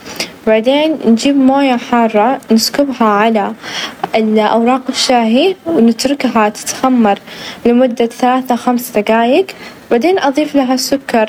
من عند الأكتاف ،بعدين من الأمام ،ومن الخلف، وإذا انتهينا نتأكد من عدم وجود تجاعيد، وبكذا